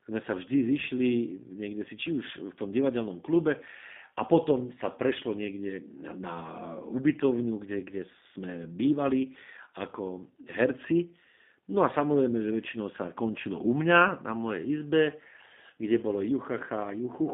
sme sa vždy zišli niekde si, či už v tom divadelnom klube, a potom sa prešlo niekde na ubytovňu, kde, kde sme bývali ako herci. No a samozrejme, že väčšinou sa končilo u mňa, na mojej izbe, kde bolo juchacha, juchuchu